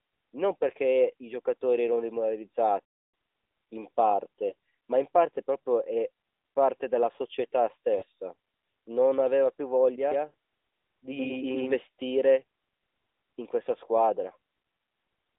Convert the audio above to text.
non perché i giocatori erano demoralizzati in parte, ma in parte proprio è parte della società stessa. Non aveva più voglia di investire in questa squadra.